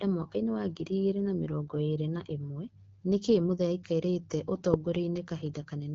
mwakainĩ wa ngiri igĩrĩ na mĩrongo ĩrĩ na ĩmwe: nĩkĩĩ Muthee aikarĩte ũtogoriainĩ kahinda kanene